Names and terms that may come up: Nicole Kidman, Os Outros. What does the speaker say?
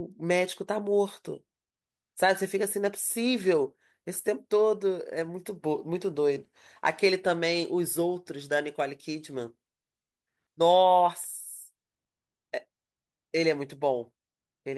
o médico tá morto. Sabe? Você fica assim, não é possível. Esse tempo todo é muito, bo- muito doido. Aquele também, Os Outros, da Nicole Kidman. Nossa! Ele é muito bom. Ele